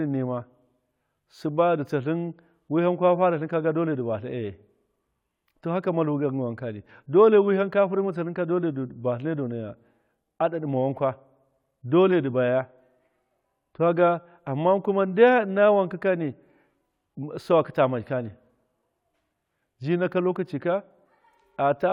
nima ɨna sɨba ndi tsatlɨn wiham kwafaratlɨn kaga dole dɨ batlɨn ayi to haka malvu gan wanka kani dole wiham kwafurmɨtsatlɨnka dole dɨ batlɨne dona a ɗaɗɨma wankwa. a dole dɨ bayaya to kaga ama kuma ndyam ɨna wankani sawakɨ tama jikani ji naka lokacika ata